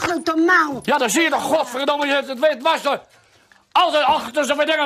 grote mouw. Ja, dan zie je dat godverdomme, je het weet was er. Altijd achter ze dingen,